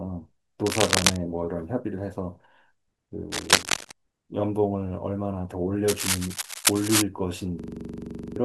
노사 간에 뭐 이런 협의를 해서 그 연봉을 얼마나 더 올려주는, 올릴 것인지